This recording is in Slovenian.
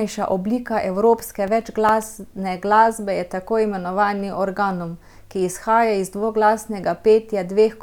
oblika evropske večglasne glasbe je tako imenovani organum, ki izhaja iz dvoglasnega petja dveh